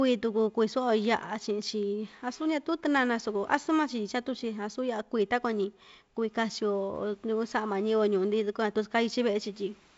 kui tuku chivi savaꞌa‑yo yaꞌa chiꞌin‑chi asu tɨnana soko asɨn maa‑chi chatu‑chi vasu yaꞌa kui takuan‑ñi kuvi kachi‑yo oo takuñu saꞌa maa ñiyɨvɨ ñuu‑ndi tyi kuaꞌa ñatuu cha kai‑chi veꞌe‑chi tyi